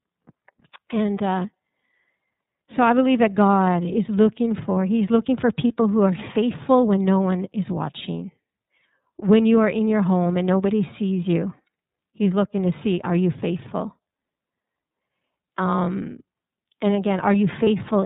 And uh, so I believe that God is looking for, He's looking for people who are faithful when no one is watching. When you are in your home and nobody sees you, He's looking to see, are you faithful? Um, and again, are you faithful